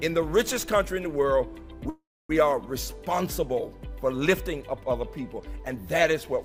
in the richest country in the world, we are responsible for lifting up other people. And that is what